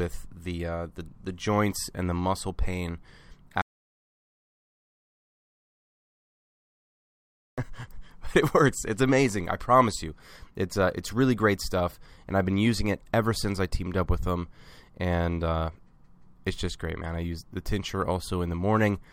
with the, uh, the the joints and the muscle pain after but it works. It's amazing. I promise you. It's uh, it's really great stuff, and I've been using it ever since I teamed up with them, and uh, it's just great, man. I use the tincture also in the morning,